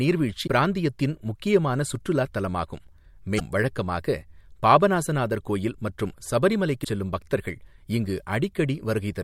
நீர்வீழ்ச்சி இப்பிராந்தியத்தின் முக்கியமான சுற்றுலாத் தலமாகும், மேலும் வழக்கமாக பாபநாசநாதர் கோயில் மற்றும் சபரிமலைக்குச் செல்லும் பக்தர்கள் இங்கு அடிக்கடி வருகை